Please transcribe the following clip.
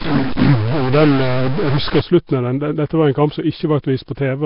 Og den d jeg husker slutten av den, de dette var en kamp som ikke vart vist på TV,